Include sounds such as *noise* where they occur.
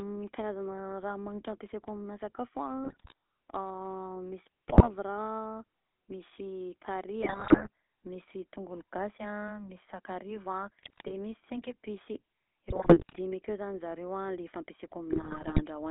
*hesitation* Karazana raha magnitra ampiasaiko aminà sakafo an *hesitation* misy poivre a, misy carry an, misy tongolo gasy an, misy sakarivo de misy cinq epices, eo amy dimy akeo zany zareo a le fampiasaiko amy raha andrahoagna.